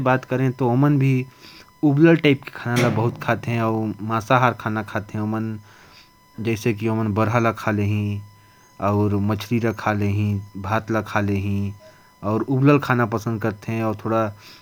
में उबला हुआ खाना ज्यादा खाना पसंद करते हैं और मांस वाला खाना भी पसंद करते हैं। वहां के लोग बकरा का मांस खाना पसंद करते हैं। और घूमने के लिए